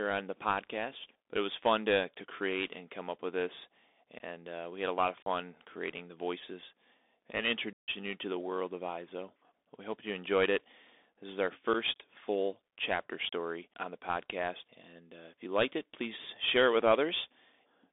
on the podcast, but it was fun to to create and come up with this and uh, we had a lot of fun creating the voices and introducing you to the world of ISO. We hope you enjoyed it. This is our first full chapter story on the podcast. And uh, if you liked it, please share it with others.